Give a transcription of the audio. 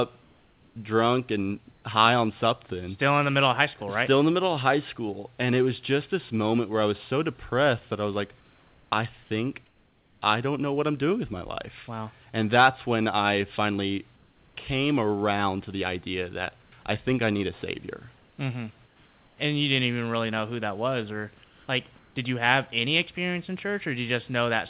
drunk, and high on something. Still in the middle of high school, right? Still in the middle of high school. And it was just this moment where I was so depressed that I was like, I think I don't know what I'm doing with my life. Wow. And that's when I finally came around to the idea that I think I need a savior. Mm-hmm and you didn't even really know who that was or like did you have any experience in church or did you just know that